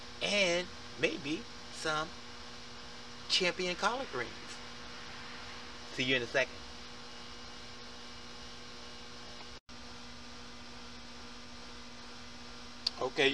And maybe some champion collard greens. See you in a second. Okay, you